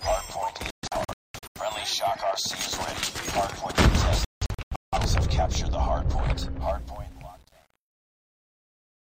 the is ours. Friendly Shock RC is ready. contested. Hostiles have captured the hard Hardpoint lockdown. locked down. Friendly Shock RC